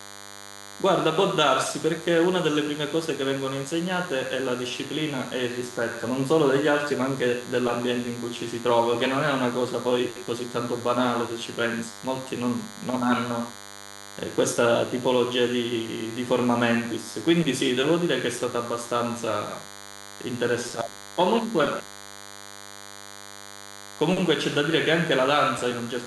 guarda, può darsi perché una delle prime cose che vengono insegnate è la disciplina e il rispetto, non solo degli altri, ma anche dell'ambiente in cui ci si trova, che non è una cosa poi così tanto banale se ci pensi. Molti non non hanno. eh, questa tipologia di, di forma mentis. Quindi sì, devo dire che è stata abbastanza interessante. Comunque, comunque c'è da dire che anche la danza in un certo